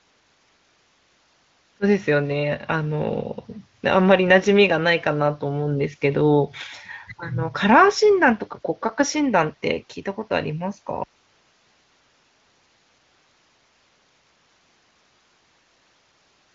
そうですよね。あの、あんまり馴染みがないかなと思うんですけど、あの、カラー診断とか骨格診断って聞いたことありますか